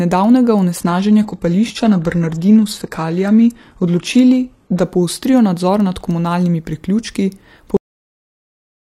nedavnega onesnaženja kopališča na Bernardinu s fekalijami odločili, da poostrijo nadzor nad komunalnimi priključki,